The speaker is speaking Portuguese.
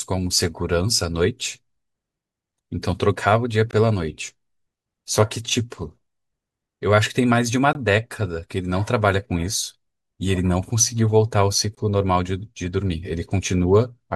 como segurança à noite, então trocava o dia pela noite. Só que, tipo, eu acho que tem mais de uma década que ele não trabalha com isso e ele não conseguiu voltar ao ciclo normal de, de dormir. Ele continua